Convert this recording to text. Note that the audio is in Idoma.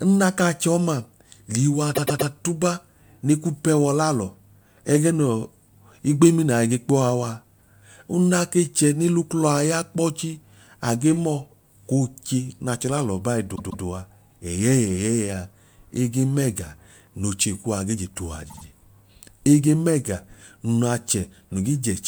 a, nna kaa chọọma liiwa tuba ne ku pẹ w'ọlalọ ẹgẹ nọọ igbomina agee kpuwa wa, una ke chẹẹ ne l'uklọ a ya kpọchii age mọọ oche n'achọ lalọ bai du ẹyẹẹyẹia ege mẹga noche kuwa ge je tu waje, ege mẹga n'achẹ ge j'ẹchi